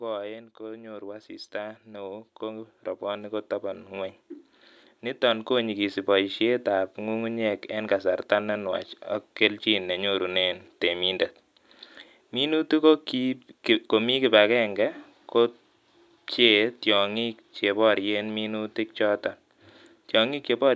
koen konyoru asista neo ko robwonik kotobon ngwony niton konyigisi boisiet ab ng'ung'unyek en kasarta ne nwach ak keljin ne nyorunen temindet. Minutik ko kiib komi kibagenge ko pchee tiong'ik che borien minutik choton. Tiong'ik che